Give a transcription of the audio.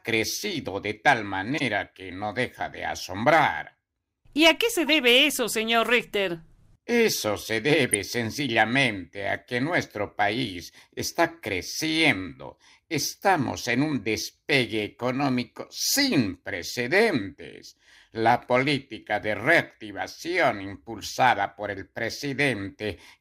crecido de tal manera que no deja de asombrar. ¿Y a qué se debe eso, señor Richter? Eso se debe sencillamente a que nuestro país está creciendo. Estamos en un despegue económico sin precedentes. La política de reactivación impulsada por el presidente